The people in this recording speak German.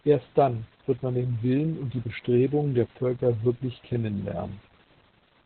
Erst dann wird man den Willen und die Bestrebungen der Völker wirklich kennen lernen.